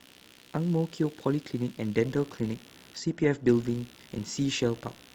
Ang Mo Kio Polyclinic and Dental Clinic C P F Building and Sea Shell Park